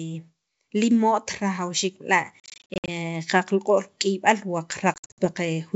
li imo't rajawxiik b'la' qaloq'o'l pi k'iyb'al wa qaraqt pi